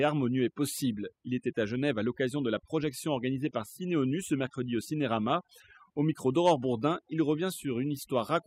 et harmonieux est possible. Il était à Genève à l'occasion de la projection organisée par Cineonu ce mercredi au Cinérama. Au micro d'Aurore Bourdin, il revient sur une histoire